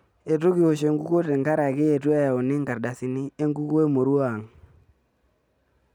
Eitu kiwosh enkukuo tenkaraki eitu eyauini nkardasini enkukuo emurua ang'.